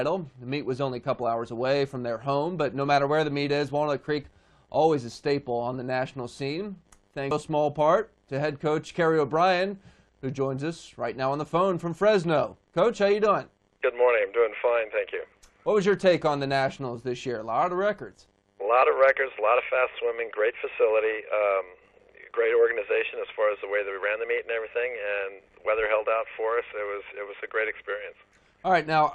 title. The meet was only a couple hours away from their home, but no matter where the meet is, Walnut Creek always a staple on the national scene. Thanks small part to head coach Kerry O'Brien, who joins us right now on the phone from Fresno. Coach, how you doing? Good morning. I'm doing fine, thank you. What was your take on the Nationals this year? A lot of records. A lot of records, a lot of fast swimming, great facility, um, great organization as far as the way that we ran the meet and everything, and weather held out for us. It was it was a great experience. All right, now